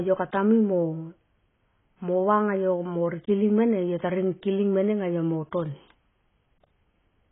mo, mo va ng yo mo rikiling mene yo ta riking mene nga yo mo toni.